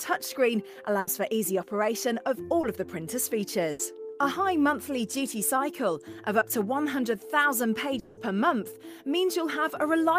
touchscreen allows for easy operation of all of the printer's features. A high monthly duty cycle of up to 100,000 pages per month means you'll have a reliable